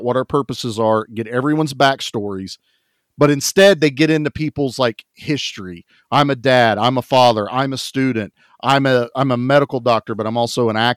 what our purposes are, get everyone's backstories. But instead, they get into people's like history. I'm a dad. I'm a father. I'm a student. I'm a I'm a medical doctor, but I'm also an